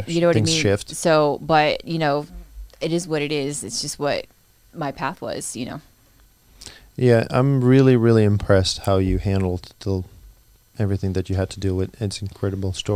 Yeah, you know what I mean? Shift. So, but you know, it is what it is. It's just what my path was. You know. Yeah, I'm really really impressed how you handled the everything that you had to deal with. It's an incredible story.